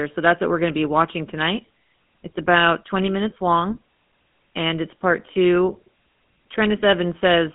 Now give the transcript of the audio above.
so that's what we're going to be watching tonight. It's about 20 minutes long, and it's part two. Trennis Evans says